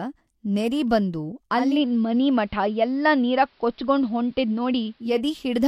ನೆರಿಬಂದು ಅಲ್ಲಿನ್‌ ಮನಿಮಠಾ ಎಲ್ಲಾ ನೀರಾಗ ಕೊಚಗೊಂಡ್ ಹೊಂಟಿದ್ ನೋಡಿ ಎದಿ